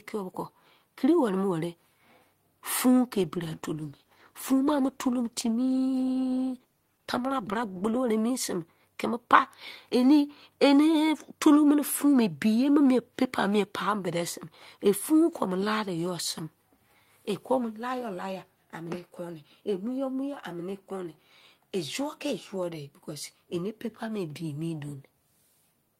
ki or ke kiri we re wede e fun ke dribira toloma fan-ame tolomi timi, famara bra gbolo were mie si tceme pa, ene tolomm fur-me emye mie pa bo desi, fun tce k-te yor sei tce lala yor lor, mu yo, mu-yo zion ke zion de, because eni paper me emi emi dsh.